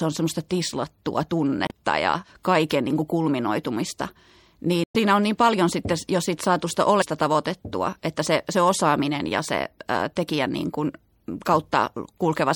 on semmoista tislattua tunnetta ja kaiken niin kuin kulminoitumista niin siinä on niin paljon sitten jo sit saatu sitä oleellista tavoitettua, että se, se osaaminen ja se ää, tekijän niin kuin kautta kulkeva